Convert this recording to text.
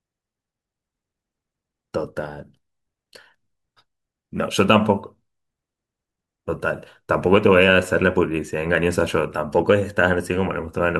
total. No, yo tampoco, total. Tampoco te voy a hacer la publicidad engañosa yo. Tampoco estás así como lo mostraban en